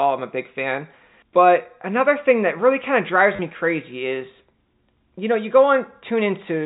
I'm a big fan. But another thing that really kind of drives me crazy is, you know, you go on tune into